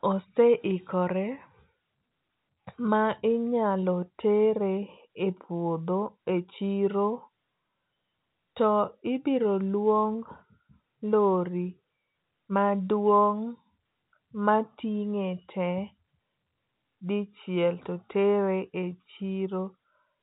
ose ikore ma inyalo tere e puodho e chiro to ibiro luong lori maduong' matinge te dichiel to tere e chiro